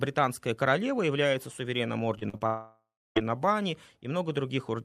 британская королева является сувереном ордена ордена Бани и много других